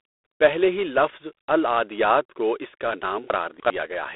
پہلے ہی لفظ "العٰدیٰت" کو اس کا نام قرار دیا گیا